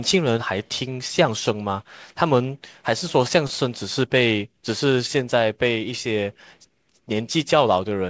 轻人还听相声吗？他们还是说相声只是被，只是现在被一些年纪较老的人